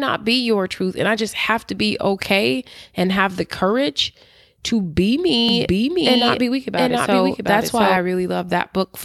not be your truth. And I just have to be okay and have the courage to be me and not be weak about it. So that's why I really love that book